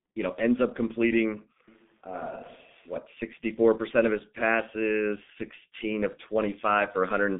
you know ends up completing uh, what 64% of his passes, 16 of 25 for 170